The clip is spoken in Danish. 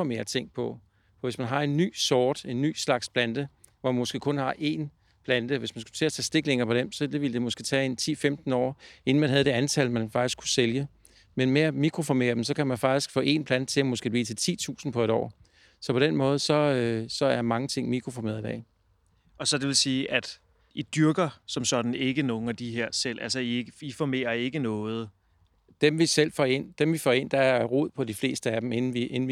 ting på. For hvis man har en ny sort, en ny slags plante, hvor man måske kun har én plante, hvis man skulle til at tage stiklinger på dem, så det ville det måske tage en 10-15 år, inden man havde det antal, man faktisk kunne sælge. Men med at mikroformere dem, så kan man faktisk få en plante til at måske blive til 10.000 på et år. Så på den måde, så, øh, så er mange ting mikroformeret i dag. Og så det vil sige, at I dyrker som sådan ikke nogen af de her selv? Altså I, ikke, I formerer ikke noget? Dem vi selv får ind, dem vi får ind, der er rod på de fleste af dem, inden vi, inden vi